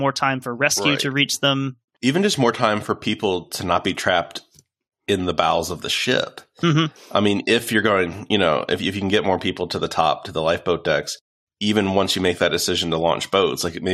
more time for rescue right. to reach them, even just more time for people to not be trapped in the bowels of the ship. Mm-hmm. I mean, if you're going, you know, if, if you can get more people to the top, to the lifeboat decks, even once you make that decision to launch boats, like maybe